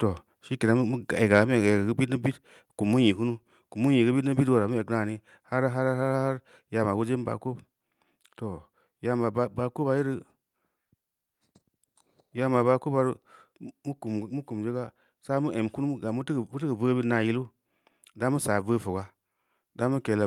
too, shikenan mu egga mu egeu geu bid mu bid kum mu nyi kumu, kum nuu nyi kunu, kum mu nyei i geu bid mu bid uleura mu eg naa ni har har har har yaa ma’ ulajen ba kob, too, yaa ma’ ba koba reu, mu yaa mi ba koba reu mu kunje ga zamu euk kunu gam bu teu geu veu bid naa yilu, damu saa veu foga, da mu kela